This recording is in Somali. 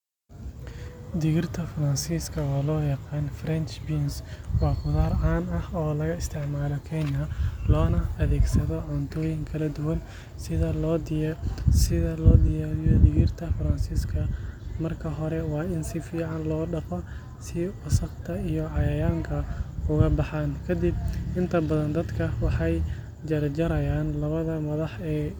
Digirta Faransiiska oo loo yaqaan French beans waa khudaar caan ah oo laga isticmaalo Kenya loona adeegsado cuntooyin kala duwan. Si loo diyaariyo digirta Faransiiska, marka hore waa in si fiican loo dhaqo si wasakhda iyo cayayaanka uga baxaan. Kadib, inta badan dadka waxay jar-jarayaan labada madax ee